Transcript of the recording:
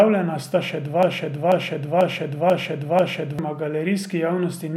Prijavljena sta še dva, oziroma galerijski javnosti